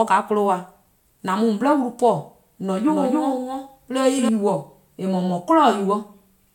po-' :chio'ol: e? :an mu :on 'bli-wlu :po :an-a'a: 'nynuu: 'ye-ih 'worn, 'de or 'ye-eh yubo :eh :mor :mor 'kwi'nehbo: